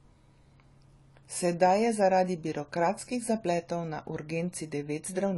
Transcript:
Sedaj je zaradi birokratskih zapletov na urgenci devet